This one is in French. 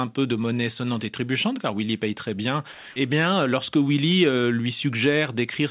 un peu de monnaie sonnante et trébuchante, car Willy paye très bien, eh bien, lorsque Willy euh, lui suggère d'écrire